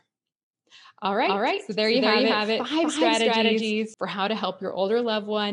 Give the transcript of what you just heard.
All right, so there you have it five strategies for how to help your older loved one